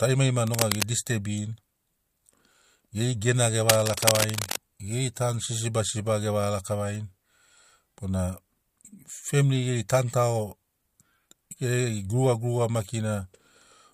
tarimarima nog age distebirini geri gen age vaga lakavarini geri tanu sisiba sisiba ge vaga lakavarini bona femiri geri tanu tago geri guruga guruga maki na